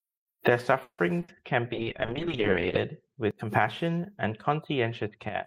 Their sufferings can be ameliorated with compassion and conscientious care.